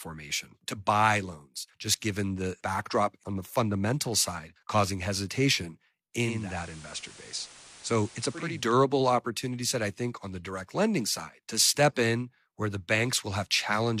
formation to buy loans, just given the backdrop on the fundamental side causing hesitation in that investor base. So it's a pretty durable opportunity set, I think, on the direct lending side to step in where the banks will have challenges